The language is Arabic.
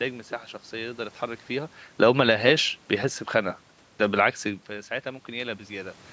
مساحه شخصيه يقدر يتحرك فيها لو ما لهاش بيحس بخنقه ده بالعكس فساعتها ممكن يقلق بزياده